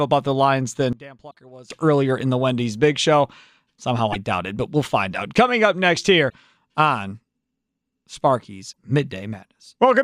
about the Lions than Dan Plucker was earlier in the Wendy's Big Show. Somehow I doubt it, but we'll find out. Coming up next here on Sparky's Midday Madness. Welcome